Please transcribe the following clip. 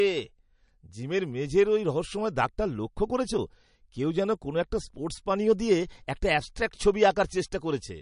জিমের মেঝের ওই রহস্যময় দাগটা লক্ষ করেছো? কেউ যেন কোনও স্পোর্ট্স পানীয় দিয়ে একটা অ্যাবস্ট্র্যাক্ট ছবি আঁকার চেষ্টা করেছে।